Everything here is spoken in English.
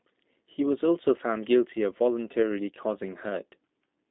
he was also found guilty of voluntarily causing hurt